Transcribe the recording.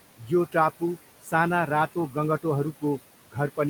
यो टापु साना रातो गँगटोहरूको घर पनि